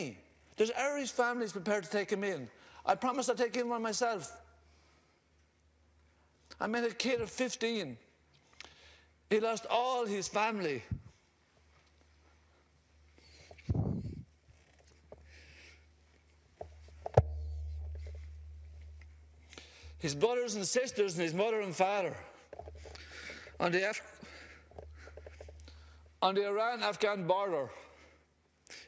There's Irish families prepared to take them in. I promise I'll take in one myself. I met a kid of 15. He lost all his family. His brothers and sisters and his mother and father. On the, Af on the Iran-Afghan border,